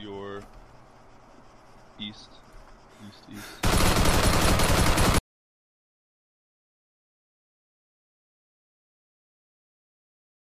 your east. East, east.